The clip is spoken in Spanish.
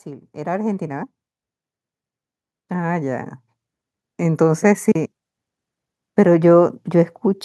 Brasil, era Argentina, ¿verdad? Ah, ya. Entonces sí. Pero yo, yo escuché,